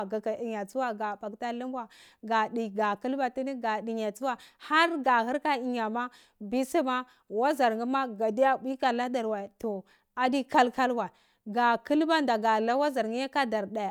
gulumba tsuwa gata pata hanya ga di ka kulba tini stsuwai harga hur kadunya ma bisu ma wazar nheh ma godiya pwi haladar ma toh adi hal hal wai ga kulbanda ga lo wazar nheh kadar dheh